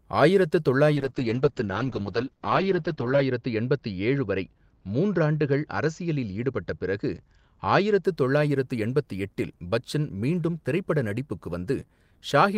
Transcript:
ஆயிரத்து தொள்ளாயிரத்து எண்பத்து நான்கு முதல் ஆயிரத்து தொள்ளாயிரத்து எண்பத்து ஏழு வரை மூன்றாண்டுகள் அரசியலில் ஈடுபட்ட பிறகு, ஆயிரத்து தொள்ளாயிரத்து எண்பத்து எட்டில் பச்சன் மீண்டும் திரைப்பட நடிப்புக்கு வந்து ஷாஹின்ஷா